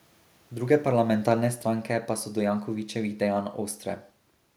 Druge parlamentarne stranke pa so do Jankovićevih dejanj ostre.